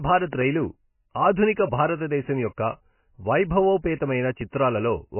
వందేభారత్ రైలు ఆధునిక భారతదేశం యొక్క వైభవోపేతమైన చిత్రాలలో